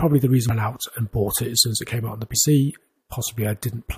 probably the reason ran out and bought it as soon as it came out on the PC possibly I didn't